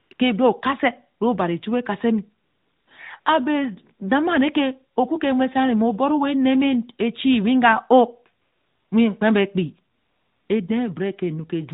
bo kase re obari chu wa ka se mi a be da ma re ke o ku ke wense mi mo bo ru wen nee e chii weiga or wei kpe be epeir, edāa bere kēe na bea ju